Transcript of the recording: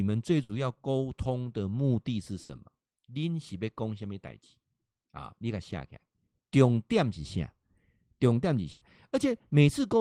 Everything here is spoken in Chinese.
们最主要沟通的目的是什么？拎起被攻下面代子啊，你给刻下来，重点是下，重点是下，而且每次沟